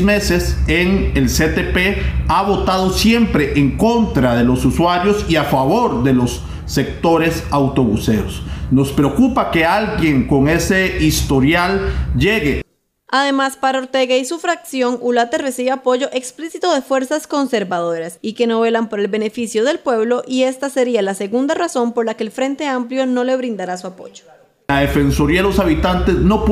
meses en el CTP ha votado siempre en contra de los usuarios y a favor de los sectores autobuseros. Nos preocupa que alguien con ese historial llegue. Además, para Ortega y su fracción, ULATE recibe apoyo explícito de fuerzas conservadoras y que no velan por el beneficio del pueblo y esta sería la segunda razón por la que el Frente Amplio no le brindará su apoyo la Defensoría de los Habitantes no